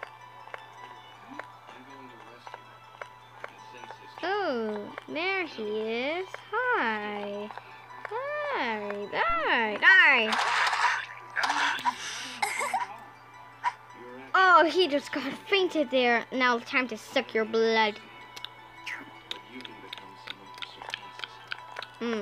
Oh, there she is. Hi. Hi. Hi. Hi. Oh, he just got fainted there. Now it's time to suck your blood. Oh